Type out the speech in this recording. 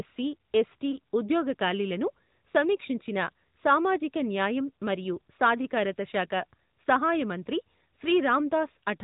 SC, ST ఉద్యోగ ఖాళీలను సమీక్షించిన సామాజిక న్యాయం మరియు సాధికారిత శాఖ సహాయ మంత్రి శ్రీ రామ్దాస్